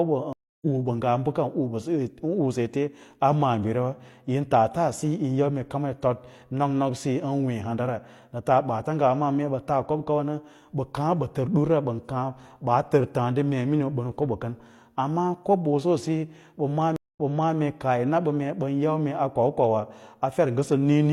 kobo bə vim uu se ete ete maabiriwa tin taa taa siyo kam yi tod nok nok siyo an wee handara ka taa baata ngwa mee ba taa kob kawa na bə kaa ba tar durra ɓan kaa baa tar taadi mee miniu ban ko bə karga sal amma kobo beso siyo ba ma’a mee kaah yi na ba mee bən yau mee a kwau kwauwa a fer ngasa